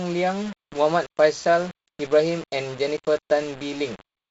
Liang Muhammad Faishal Ibrahim and Jennifer Tan Bee Leng